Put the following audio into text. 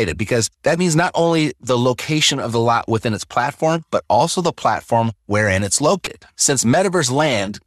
because that means not only the location of the lot within its platform, but also the platform wherein it's located. Since metaverse land